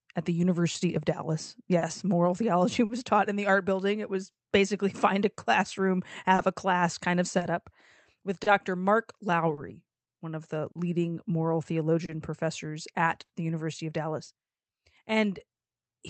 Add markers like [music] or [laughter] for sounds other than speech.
at the University of Dallas. Yes, moral [laughs] theology was taught in the art building. It was basically [laughs] find a classroom, have a class kind of setup with Dr. Mark Lowery, one of the leading moral theologian professors at the University of Dallas. And